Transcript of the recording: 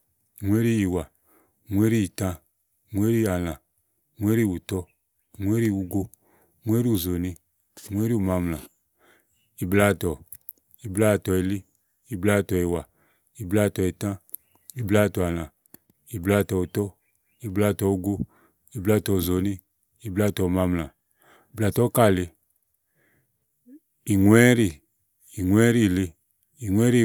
ìŋúéɖììwà, ìŋúéɖììtã, ìŋúéɖìàlã, ìŋúéɖìùtɔ, ìŋúéɖìugo, ìŋúéɖìùzòòni, ìŋúéɖìùmaamlà, ìŋúéɖìúkàli, ìblatɔ, ìblatɔ̀ìli, ìblatɔ̀ìwà, ìblatɔ̀ìtã, ìblatɔ̀àlã, ìblatɔ̀ùtɔ, ìblatɔ̀ugo, ìblatɔ̀ùzòòni, ìblatɔ̀ùmaamlà, ìblatɔ̀úkàli, ìŋúɛ́ɖì, ìŋúɛ́ɖììli, ìŋúɛ́ɖììwà,